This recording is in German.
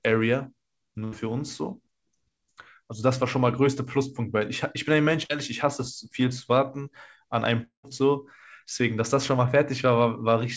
nur für uns so. Also das war schon mal größter Pluspunkt, weil ich, ich bin ein Mensch, ehrlich, ich hasse es, viel zu warten an einem Punkt so. Deswegen, dass das schon mal fertig war, war, war richtig